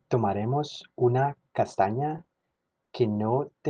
tomaremos una castaña que no te